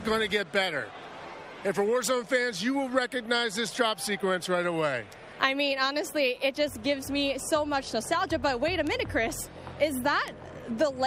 going to get better. And for Warzone fans, you will recognize this drop sequence right away. I mean, honestly, it just gives me so much nostalgia. But wait a minute, Chris. Is that the